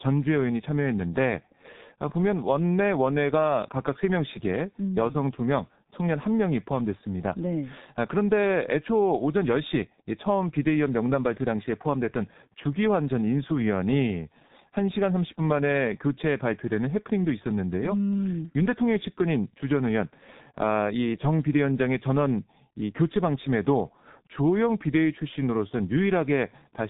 전주혜 의원이 참여했는데 아, 보면 원내 원외가 각각 3명씩에 음. 여성 2명, 청년 한 명이 포함됐습니다. 네. 아, 그런데 애초 오전 10시 처음 비대위원 명단 발표 당시에 포함됐던 주기환 전 인수위원이 1시간 30분 만에 교체 발표되는 해프닝도 있었는데요. 음. 윤 대통령의 측근인 주전 의원, 아, 이정 비대위원장의 전원 이 교체 방침에도 주호영 비대위 출신으로선 유일하게 다시